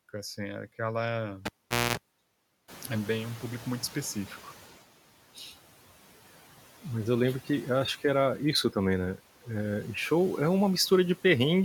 assim, Aquela é, é, é bem um público muito específico. Mas eu lembro que acho que era isso também, né? É, show é uma mistura de perrengue